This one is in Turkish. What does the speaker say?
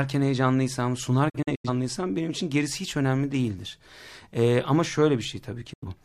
heyecanlıysam, sunarken heyecanlıysam benim için gerisi hiç önemli değildir. Ee, ama şöyle bir şey tabii ki